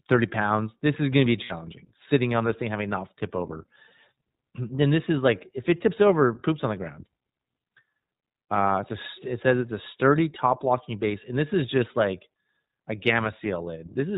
pounds, this is going to be challenging. Sitting on this thing, having not tip over. and this is like if it tips over, poops on the ground. Uh, it's a, it says it's a sturdy top locking base, and this is just like a gamma seal lid. This is